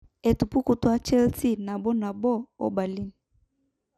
Etupikutwo Chelsea 1-1 nabo nabo o Burnley.